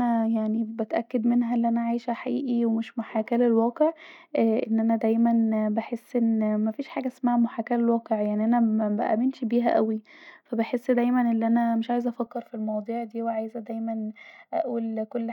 انا بتأكد منها أن انا عايشه حقيقي ومش محاكاه للواقع أن انا دايما بحس أن مفيش حاجه اسمها محاكاه للواقع انا مبأمنش بيها اوي وبحس دايما أن مش عايزه افكر في المواضيع دي وبحس دايما أن